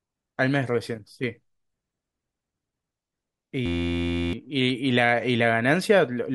al mes recién, sí. Y, y- y la, y la ganancia, lo,